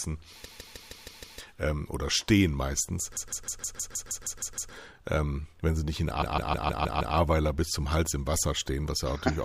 ähm, oder stehen meistens, ähm, wenn sie nicht in Ahrweiler bis zum Hals im Wasser stehen, was ja natürlich